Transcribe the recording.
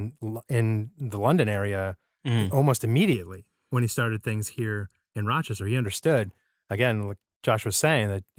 in the London area mm. almost immediately when he started things here in Rochester. He understood again, like Josh was saying, that